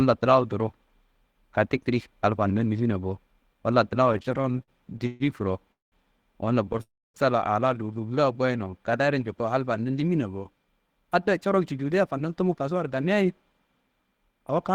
bundo dilawu duruwu kati kili hal fandum limina bo walla dilawa coron diri koro walla bursa la a la luwuluwu la goyino kadayiro jukuwu hal fandum limina bo addo coron cuculila fandum tummu kasuwaro gamiaye awo